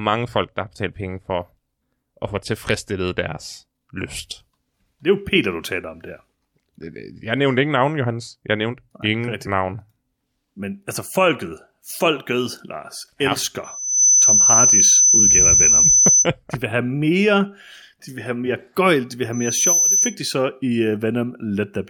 mange folk, der har betalt penge for at få tilfredsstillet deres lyst. Det er jo Peter, du taler om der. Jeg nævnte ingen navn, Johannes. Jeg nævnte Nej, ingen rigtig. navn. Men altså folket, folket, Lars, elsker ja. Tom Hardys udgave af Venom. De vil have mere de vil have mere gøjl, de vil have mere sjov, og det fik de så i uh, Venom Let There